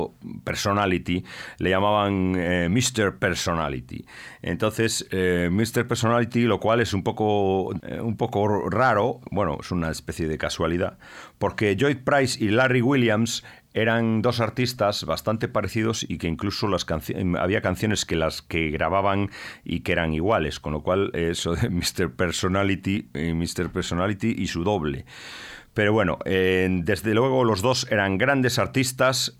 Personality, le llamaban eh, Mr. Personality. Entonces, Mr. Personality, lo cual es un poco, un poco raro, bueno, es una especie de casualidad, porque Joyce Price y Larry Williams eran dos artistas bastante parecidos y que incluso las em, había canciones que las que grababan y que eran iguales, con lo cual eso de Mr. Personality, Mr. Personality y su doble. Pero bueno, desde luego los dos eran grandes artistas.